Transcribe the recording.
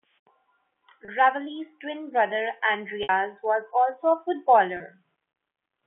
Ravelli's twin brother, Andreas, was also a footballer.